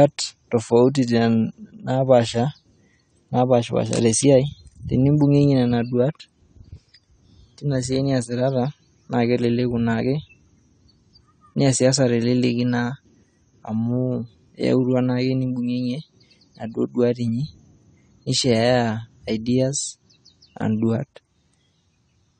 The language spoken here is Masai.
tofauti ten napaasha, napashipasha tesiai tenimbung'ieng'ie nena duat tina siai niyasitata naa keleku naake niyasiyasa teleleki naa amu iyautua naake nimbung'ieng'ie inaduo duat inyi nisheyaya ideas anduat